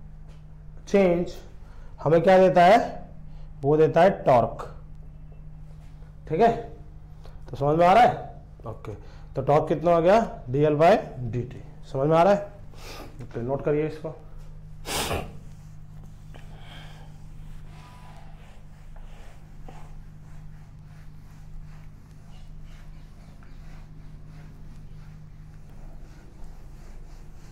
change हमें क्या देता है वो देता है टॉर्क ठीक है तो समझ में आ रहा है ओके तो टॉप कितना हो गया D L by D T समझ में आ रहा है ओके नोट करिए इसको